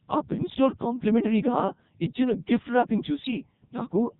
ఆ pen store కాంప్లిమెంటరీగా ఇచ్చిన గిఫ్ట్ ర్యాపింగ్ చూసి నాకు